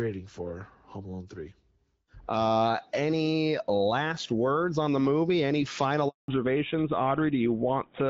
rating for Home Alone 3. Uh, any last words on the movie? Any final observations, Audrey? Do you want